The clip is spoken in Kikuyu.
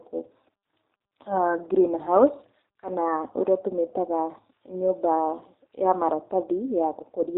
gũkũ green house, kana ũrĩa tũmĩtaga nyũmba ya maratathi ya gũkũria